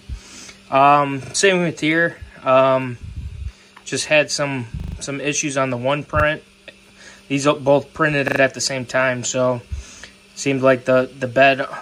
Um, same with here. Um, just had some some issues on the one print. These both printed at the same time, so seems like the the bed